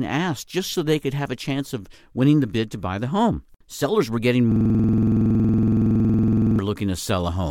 asked just so they could have a chance of winning the bid to buy the home. Sellers were getting looking to sell a home.